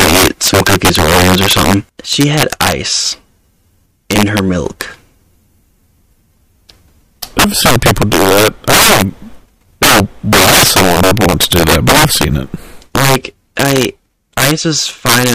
eat some cookies or Oreos or something. She had ice in her milk. I've seen people do that. I don't know why someone would want to do that, but I've seen it. Like I ice is fine in